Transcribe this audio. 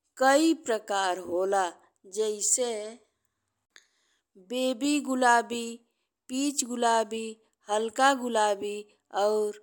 कई प्रकार होला जैसे बेबी गुलाबी, पीच गुलाबी, हल्का गुलाबी और